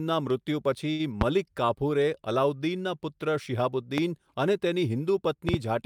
તેમના મૃત્યુ પછી, મલિક કાફુરે અલાઉદ્દીનના પુત્ર શિહાબુદ્દીન અને તેની હિન્દુ પત્ની